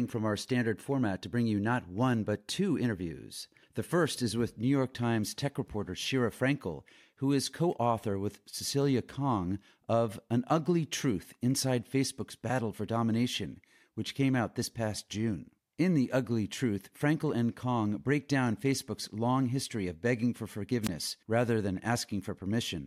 from our standard format to bring you not one, but two interviews. The first is with New York Times tech reporter Sheera Frenkel, who is co author with Cecilia Kang of An Ugly Truth Inside Facebook's Battle for Domination, which came out this past June. In The Ugly Truth, Frenkel and Kang break down Facebook's long history of begging for forgiveness rather than asking for permission,